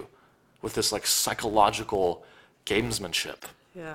with this like psychological gamesmanship. Yeah.